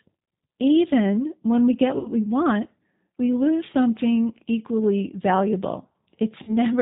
Even when we get what we want, we lose something equally valuable. It's never